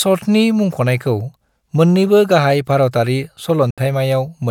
छठनि मुंख'नायखौ मोननैबो गाहाय भारतारि सलन्थाइमायाव